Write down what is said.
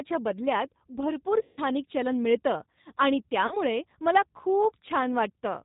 बदल्यात भरपूर स्थानिक चलन मिळतं आणि त्यामुळे मला खूप छान वाटतं.